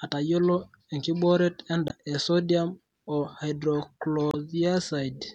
aatayiolo enkibooret endaa e Sodium o Hydrochlorothiazide.